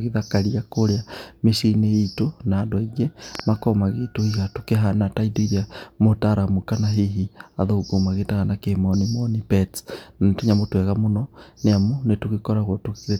tũgĩgĩthakaria kũrĩa mĩciũ-inĩ itũ, na andũ aingĩ makoragwo magĩgĩtũiga tũkĩhana ta indo iria mũtaramu kana hihi athũngũ magĩtaga na kĩmonimoni pets Nĩ tũnyamũ twega mũno nĩamu nĩtũgĩkoragwo